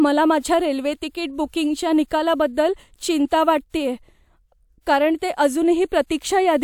मला माझ्या railway ticket बुकिंगच्या निकालाबद्दल चिंता वाटतेय कारण ते अजूनही प्रतीक्षा यादीत